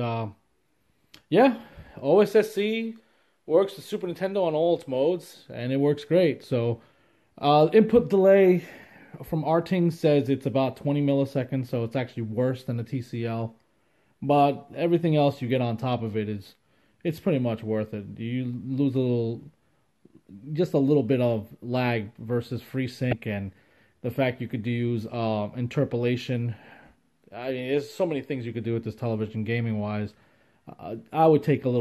uh, yeah OSSC works the Super Nintendo on all its modes and it works great so uh, input delay from RTINGS says it's about 20 milliseconds, so it's actually worse than the TCL. But everything else you get on top of it is, it's pretty much worth it. You lose a little, just a little bit of lag versus FreeSync and the fact you could use uh, interpolation. I mean, there's so many things you could do with this television gaming wise. Uh, I would take a little